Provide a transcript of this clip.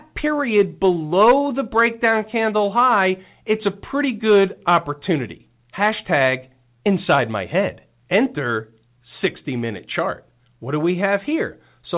period below the breakdown candle high. It's a pretty good opportunity. Hashtag inside my head. Enter 60 minute chart. What do we have here? So